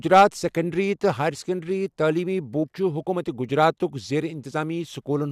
Gujarat secondary تہٕ higher secondary تٔعلیمی board چھُ حکوٗمت گجراتُک زیر انتظامی سکوٗلَن